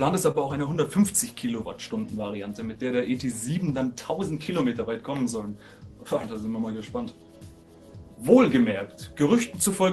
Geplant ist aber auch eine 150 Kilowattstunden Variante, mit der der ET7 dann 1000 Kilometer weit kommen soll. da sind wir mal gespannt. Wohlgemerkt, Gerüchten zufolge